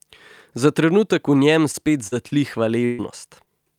Za trenutek v njem spet zatli hvaležnost.